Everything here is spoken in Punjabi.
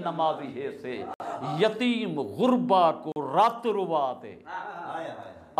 ਨਮਾਜ਼ੀ ਹੈ ਸੇ ਯਤੀਮ ਗੁਰਬਾ ਕੋ ਰਾਤ ਰਵਾ ਤੇ ਹਾਏ